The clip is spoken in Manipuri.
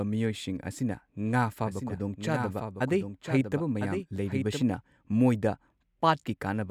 ꯃꯤꯑꯣꯏꯁꯤꯡ ꯑꯁꯤꯅ ꯉꯥ ꯐꯥꯕ ꯈꯨꯗꯣꯡꯆꯥꯗꯕ ꯑꯗꯩ ꯍꯩꯇꯕ ꯃꯌꯥꯝ ꯂꯩꯔꯤꯕꯁꯤꯅ ꯃꯣꯏꯗ ꯄꯥꯠꯀꯤ ꯀꯥꯟꯅꯕ